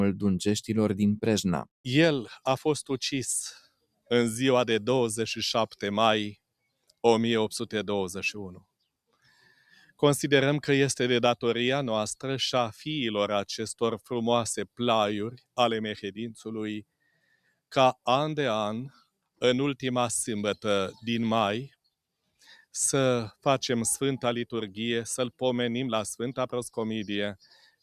dunceștilor din Prejna. El a fost ucis în ziua de 27 mai 1821. Considerăm că este de datoria noastră și a fiilor acestor frumoase plaiuri ale mehedințului ca an de an, în ultima sâmbătă din mai, să facem Sfânta Liturghie, să-L pomenim la Sfânta Proscomidie